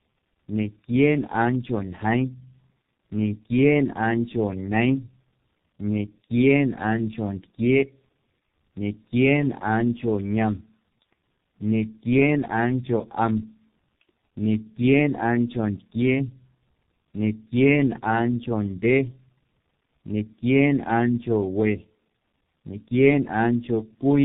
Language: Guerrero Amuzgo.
ñequieenꞌaaⁿncho ñjeeⁿ, ñequieenꞌaaⁿncho ñeeⁿ, ñequieenꞌaaⁿncho ntquieeꞌ, ñequieenꞌaaⁿncho yom, ñequieenꞌaaⁿncho ꞌom, ñequieenꞌaaⁿncho ntquiee, ñequieenꞌaaⁿncho ndyee, ñequieenꞌaaⁿncho we, ñequieenꞌaaⁿncho cwii,